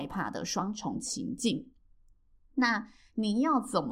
怕的双重情境。那你要怎么